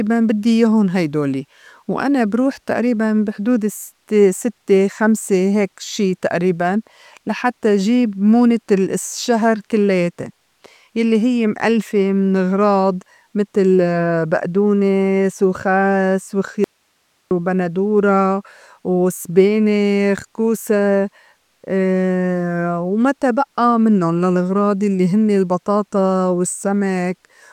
بدّي ياهُن هيدولي، وأنا بروح تقريباً بي حدود الستّ ستّي خمسة هيك شي تقريباً لحتّى جيب مونة الشّهر كلّياتا يلّي هيّ مألْفة من اغراض متل بقدونس، وخس، وخيار، وبندورة وسبانخ، كوسا وما تبئّى منُّن للغراض يلّي هنّي البطاطا والسّمك